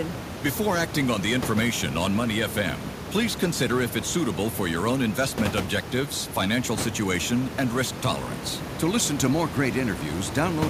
Before acting on the information on Money FM, please consider if it's suitable for your own investment objectives, financial situation, and risk tolerance. To listen to more great interviews, download